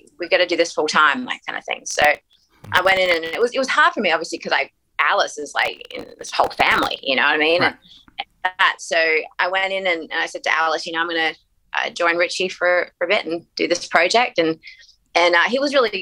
we got to do this full time, like kind of thing. So mm-hmm. I went in and it was, it was hard for me, obviously, because I, Alice is like in this whole family, you know what I mean? Right. And, and that. So I went in and, and I said to Alice, you know, I'm going to uh, join Richie for, for a bit and do this project. And, and uh, he was really